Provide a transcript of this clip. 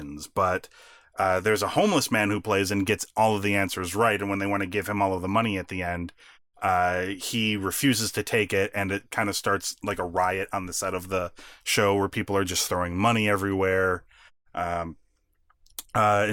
but uh, there's a homeless man who plays and gets all of the answers right and when they want to give him all of the money at the end uh, he refuses to take it and it kind of starts like a riot on the set of the show where people are just throwing money everywhere um, uh,